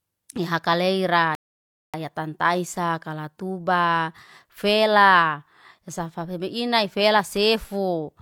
ya kaleria ya tan taisa kala tuba fela. Safa febi inay fela sefu,